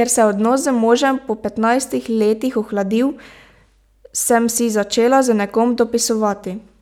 Ker se je odnos z možem po petnajstih letih ohladil, sem si začela z nekom dopisovati.